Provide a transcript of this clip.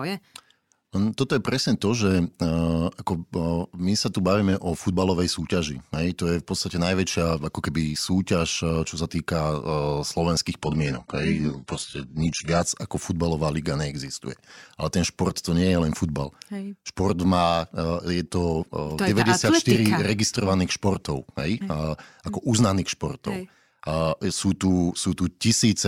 svoje? Toto je presne to, že uh, ako, uh, my sa tu bavíme o futbalovej súťaži. Hej? To je v podstate najväčšia ako keby súťaž, e, čo sa týka uh, slovenských podmienok. Hej? Mm-hmm. Proste nič viac ako futbalová liga neexistuje. Ale ten šport to nie je len futbal. Hej. Šport má, uh, je to, uh, to 94 je registrovaných športov. Hej? Hej. Uh, ako uznaných športov. Hej. Uh, sú, tu, sú tu tisíce,